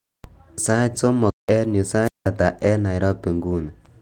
Sait somok eng nyu, sait ata eng Nairobi nguni